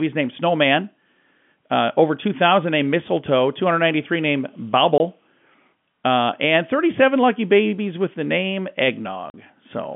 named Snowman. Uh, over 2,000 named Mistletoe. 293 named Bobble. Uh, and 37 lucky babies with the name Eggnog. So,